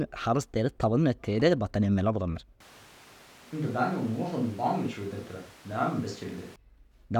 nu halas teere tabanir ŋa re teere i batan ni mire buranir. Inta dau numa muhu numa dau numa cûro dir tira. Dau numa bes cûro dir. Dau